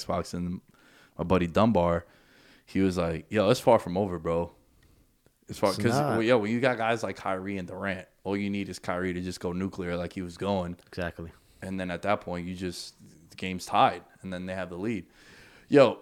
Xbox." And my buddy Dunbar, he was like, "Yo, it's far from over, bro. It's far because well, yo, when you got guys like Kyrie and Durant, all you need is Kyrie to just go nuclear like he was going. Exactly. And then at that point, you just the game's tied, and then they have the lead. Yo,